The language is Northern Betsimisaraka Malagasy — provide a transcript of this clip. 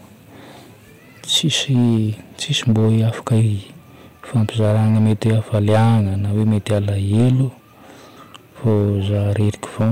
Tsisy, tsisy mbô afaka ifampizaragna mety hoe hafaliagna na hoe mety alahelo fô za raiky fôgna,